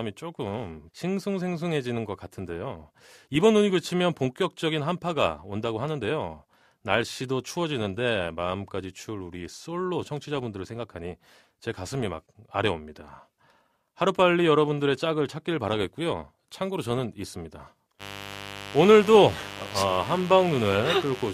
조금 싱숭생숭해지는 것 같은데요. 이번 눈이 그치면 본격적인 한파가 온다고 하는데요. 날씨도 추워지는데 마음까지 추울 우리 솔로 청취자분들을 생각하니 제 가슴이 막 아려옵니다. 하루빨리 여러분들의 짝을 찾길 바라겠고요. 참고로 저는 있습니다. 오늘도 어, 한방 눈을 뚫고